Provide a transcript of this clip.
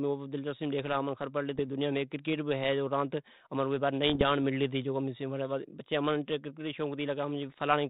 دل چسبی م ڈیکھلا امان خبر پڑلی تہ دنیا مین کرکیت راند بھ ھےاوا نوی خبر پڑلی ءامان کرکیٹی جا شوق ھتی گلا ء